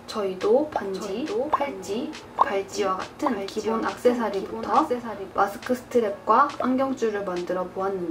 저희도 반지, 팔찌, 발찌와 같은 기본 악세사리부터 마스크 스트랩과 안경줄을 만들어 보았는데요.